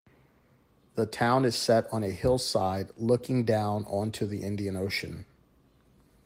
The town is set on a hillside looking down onto the Indian Ocean.